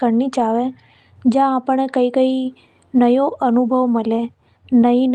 करना चाव जहां से नया अनुभव